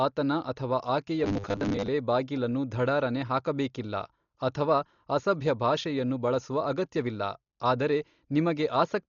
ಆತನ ಅಥವಾ ಆಕೆಯ ಮುಖದ ಮೇಲೆ ಬಾಗಿಲನ್ನು ಧಡಾರನೆ ಹಾಕಬೇಕಿಲ್ಲ ಅಥವಾ ಅಸಭ್ಯ ಭಾಷೆಯನ್ನು ಬಳಸುವ ಅಗತ್ಯವಿಲ್ಲ, ಆದರೆ ನಿಮಗೆ